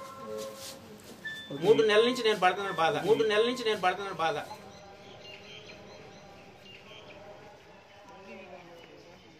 మూడు నెలల నుంచి నేను పడుతున్నాను బాధ